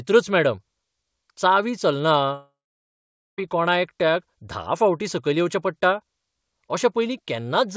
Madam. चावी चलना कोणा एकट्याक धा फावटीं सकयल येवचें पडटा? अशें पयलीं केन्नाच